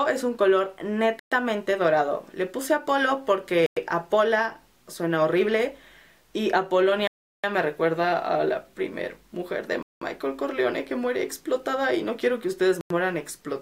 es un color netamente dorado. Le puse Apolo porque Apola suena horrible, y Apolonia me recuerda a la primer mujer de Michael Corleone que muere explotada y no quiero que ustedes mueran explotadas.